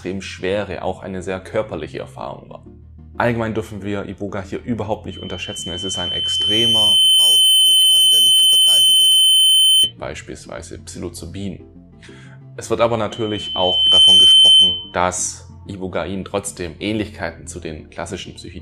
schwere, auch eine sehr körperliche Erfahrung war. Allgemein dürfen wir Iboga hier überhaupt nicht unterschätzen. Es ist ein extremer Rauschzustand, der nicht zu vergleichen ist mit beispielsweise Psilocybin. Es wird aber natürlich auch davon gesprochen, dass Ibogain trotzdem Ähnlichkeiten zu den klassischen